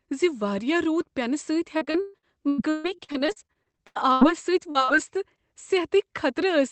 ز واریاہ روٗد پینہٕ سٕتۍ ہٮ۪كن مقٲمی کھینس تہٕ آبس سٕتۍ وابسطہٕ صحتکۍ خطرٕ